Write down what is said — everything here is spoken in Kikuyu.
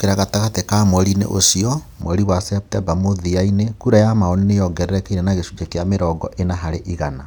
gatagatĩ ka mweri-inĩ ũcio, mweri wa Septemba mũthia-in kura yamaoni nĩyogererekire na gĩcunjĩ kĩa mirongo ina harĩ igana